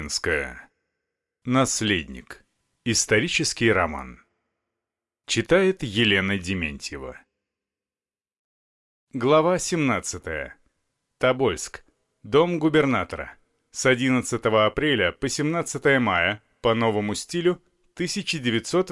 Ордынская. Наследник. Исторический роман. Читает Елена Дементьева. Глава 17. Тобольск. Дом губернатора. С 11 апреля по 17 мая по новому стилю 1918